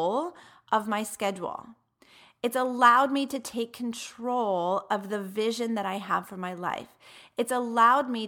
of my schedule. It's allowed me to take control of the vision that I have for my life. It's allowed me